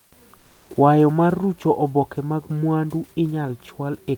Kwayo mar rucho oboke mag mwandu inyal chwal e